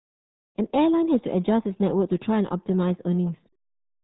an airline has to adjust its network to try and optimise earnings